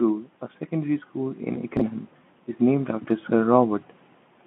School, a secondary school in Ickenham is named after Sir Robert.